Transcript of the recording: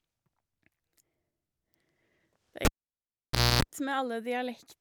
Det er lett med alle dialekter.